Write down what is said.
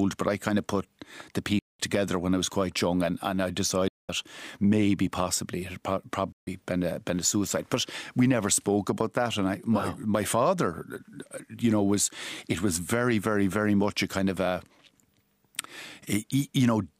but I kind of put the pieces together when I was quite young, and, and I decided that maybe, possibly, it had probably been a, been a suicide. But we never spoke about that, and I, wow. my, my father, uh, you know, was it was very, very, very much a kind of a, uh, you know,